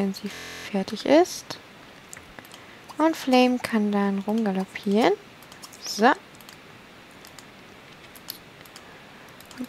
wenn sie fertig ist. Und Flame kann dann rumgaloppieren. So. Und